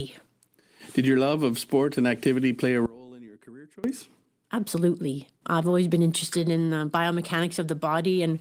Did your love of sport and activity play a role in your career choice? Absolutely. I've always been interested in the biomechanics of the body. And